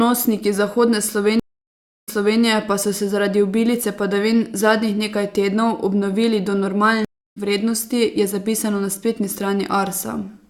Vodonosniki zahodne Slovenije pa so se zaradi obilice padavin zadnjih nekaj tednov obnovili do normalnih vrednosti, je zapisano na spletni strani Arsa.